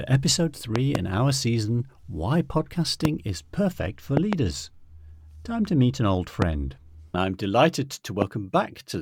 episode 3 in our season Why Podcasting is Perfect for Leaders. Time to meet an old friend. I'm delighted to welcome back to